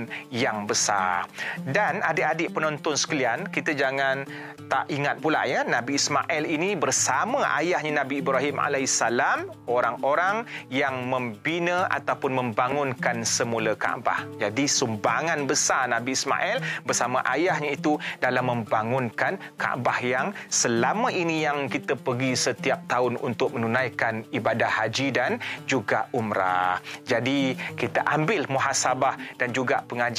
yang besar. Dan adik-adik penonton sekalian, kita jangan tak ingat pula ya. Nabi Ismail ini bersama ayahnya Nabi Ibrahim AS. Orang-orang yang membina ataupun membangunkan semula Kaabah. Jadi menjadi sumbangan besar Nabi Ismail bersama ayahnya itu dalam membangunkan Kaabah yang selama ini yang kita pergi setiap tahun untuk menunaikan ibadah haji dan juga umrah. Jadi kita ambil muhasabah dan juga